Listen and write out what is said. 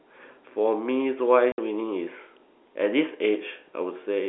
for me wise winning is at this age I would say